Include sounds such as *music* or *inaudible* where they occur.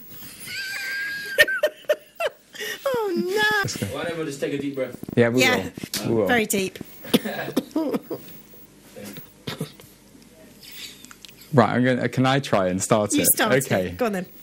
oh no! Why don't we just take a deep breath? Yeah, we yeah. will. Yeah, Very deep. *laughs* right, I'm going. Can I try and start you it? You start. Okay. It. Go on then.